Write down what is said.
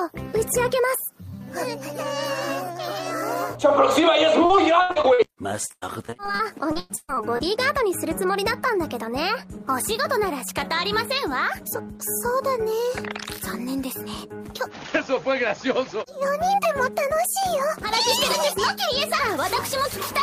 を打ち明けます Se マスターほではお兄ちゃんをボディーガードにするつもりだったんだけどねお仕事なら仕方ありませんわそそうだね残念ですねきょ e 4人でも楽しいよ話してるんですのキイエさん私も聞きた